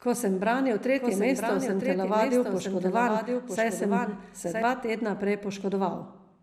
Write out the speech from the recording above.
Ko sem branil tretje mesto, sem telovadil poškodovan, saj sem se dva tedna prej poškodoval.